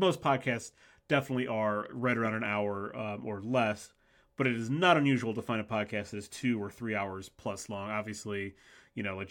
most podcasts definitely are right around an hour um, or less but it is not unusual to find a podcast that is two or three hours plus long. Obviously, you know, like